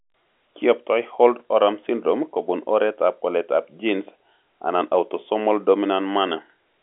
Kiyoptoi holt oram syndrome kobun oretab waletab genes anan autosomal dominant manner.